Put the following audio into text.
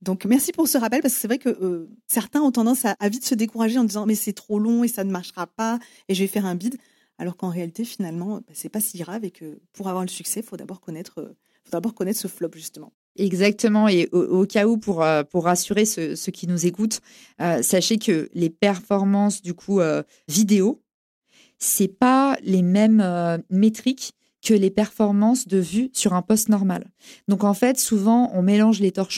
Donc merci pour ce rappel parce que c'est vrai que euh, certains ont tendance à, vite se décourager en disant mais c'est trop long et ça ne marchera pas et je vais faire un bide alors qu'en réalité finalement bah, c'est pas si grave et que pour avoir le succès faut d'abord connaître faut d'abord connaître ce flop justement. Exactement. Et au, cas où, pour, euh, pour rassurer ceux, qui nous écoutent, euh, sachez que les performances du coup euh, vidéo, c'est pas les mêmes métriques que les performances de vue sur un poste normal. Donc en fait, souvent, on mélange les torchons